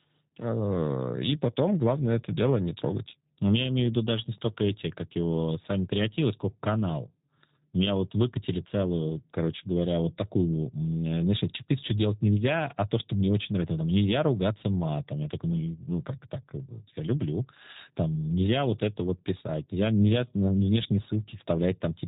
Э, и потом главное это дело не трогать. Ну, я имею в виду даже не столько эти, как его, сами креативы, сколько канал. У Меня вот выкатили целую, короче говоря, вот такую, э, знаешь, чек-лист, что делать нельзя, а то, что мне очень нравится, там, нельзя ругаться матом. Я такой, ну, ну как так, я люблю. Там, нельзя вот это вот писать, нельзя, нельзя внешние ссылки вставлять там, типа,